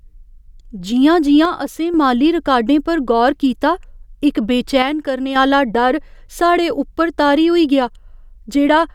जि'यां जि'यां असें माली रिकार्डें पर गौर कीता, इक बेचैन करने आह्‌ला डर साढ़े उप्पर तारी होई गेआ, जेह्ड़ा